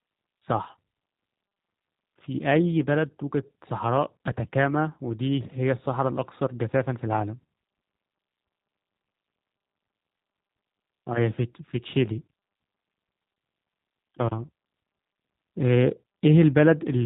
صح في أي بلد توجد صحراء أتاكاما ودي هي الصحراء الأكثر جفافا في العالم اه هي في في تشيلي اه إيه إيه البلد اللي